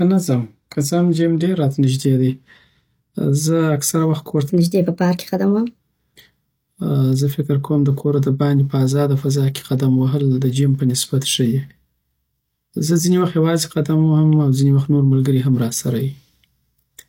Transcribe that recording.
نه ځم که څه هم جیم ډیر راته نژدی دی زه اکثره وخت کورته نژدی په پارک کی قدم وهم زه فکر کوم له کوره دباندی په آزده فضاکی قدم وهل دجم په نسبت ښه دی زه ځنی وخت یوازی قدم وهم او ځینی وخت نور ملکری هم راسره وی